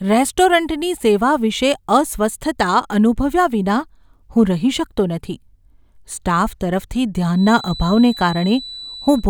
રેસ્ટોરન્ટની સેવા વિશે અસ્વસ્થતા અનુભવ્યા વિના હું રહી શકતો નથી, સ્ટાફ તરફથી ધ્યાનના અભાવને કારણે હું